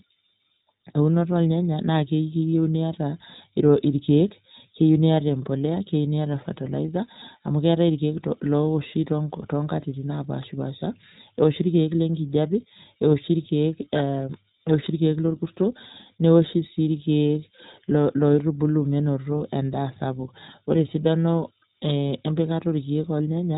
eunoto oolnyanya naake kiyeu niata irkeek, keyiu niata empolea, keyiu niata  fertilizer amu keetai ilkeek loowoshi toonkatitin napaashpaasha. Ewoshi ilkeek lenkijape, ewoshi ilkeek ee ewoshi ilkeek lokurto newoshi sii ilkeek loitubulu menoto endaa sapuk. Ore sidano eenempikata olkeek oolnyanya